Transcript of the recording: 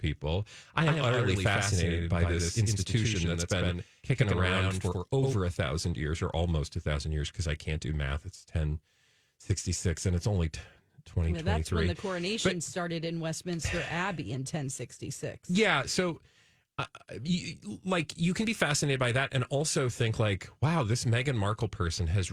people. I am utterly fascinated by this institution that's been kicking around for over a thousand years or almost a thousand years because I can't do math. It's 1066 and it's only t- that's when the coronation but, started in Westminster Abbey in 1066. Yeah, so you, like you can be fascinated by that and also think like wow this Meghan Markle person has